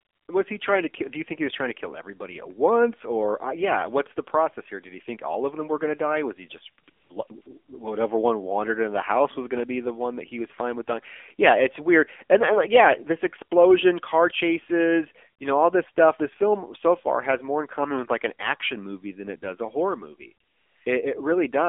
was he trying to kill? Do you think he was trying to kill everybody at once, or uh, yeah, what's the process here? Did he think all of them were going to die? Was he just whatever one wandered into the house was going to be the one that he was fine with dying? Yeah, it's weird, and, and like, yeah, this explosion, car chases, you know, all this stuff. This film so far has more in common with like an action movie than it does a horror movie. It, it really does,